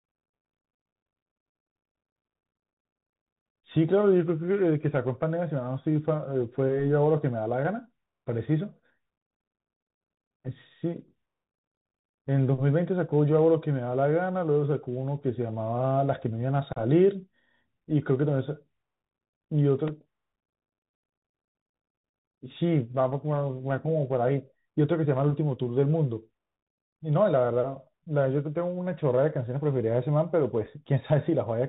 sí, claro, yo creo que el que sacó en pandemia, si no, sí, fue, eh, fue Yo hago lo que me da la gana, preciso. Eh, Sí, en 2020 sacó Yo hago lo que me da la gana, luego sacó uno que se llamaba Las que no iban a salir, Y creo que también, es- y otro, sí, va, como va como por ahí. Y otro que se llama El Último Tour del Mundo. Y no, la verdad, la, verdad, yo tengo una chorrada de canciones preferidas de ese man, pero pues quién sabe si las voy a